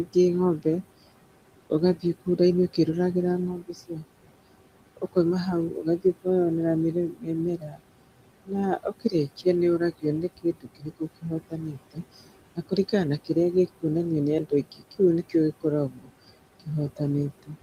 ng'ombe rĩngĩ ũgathiĩ kũu raini ũkĩroragĩra ng'ombe ciaku. Ũkoima hau ũgathiĩ ũkeyonera mĩmera na ũkĩrĩkia nĩũragio nĩ kĩndũ kĩrĩkũ kĩhotanĩte na kũringana na kĩrĩa gĩkuonanio ni andũ aingĩ kĩu nĩkĩo gĩkoragwo kĩhotanĩte.